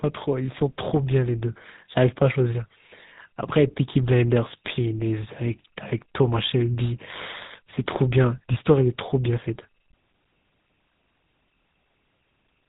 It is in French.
pas trop. Ils sont trop bien les deux. J'arrive pas à choisir. Après, Peaky Blinders, punaise, avec, avec Thomas Shelby. C'est trop bien. L'histoire, elle est trop bien faite.